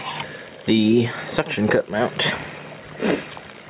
the suction cup mount.